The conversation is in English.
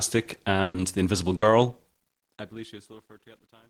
Fantastic and the Invisible Girl. I believe she was still referred to at the time.